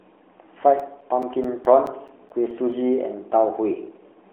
Fried Pumpkin Prawns Kuih Suji and Tau Huay